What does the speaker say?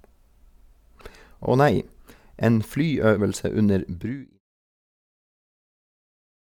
Åh nei, en flyøvelse under bruinnvielsen ville vært ergerlig.